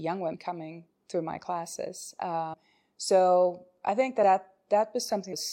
young women coming through my classes um, so i think that, that that was something was